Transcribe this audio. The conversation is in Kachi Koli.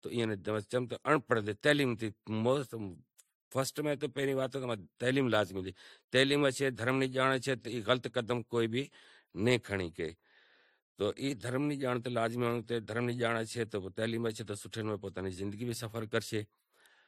ناں تعلیم ہوسے دھرم نی جانڑ ہوسے تو ای غلط قدم نیں کھنڑے تعلیم ہوشے تو پوتاں نیں سوٹھے نمونے زندگی نو سفر کرسیں۔